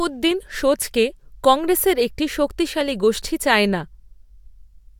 সৈফূদ্দিন সোজকে, কংগ্রেসের, একটি শক্তিশালী গোষ্ঠী চায় না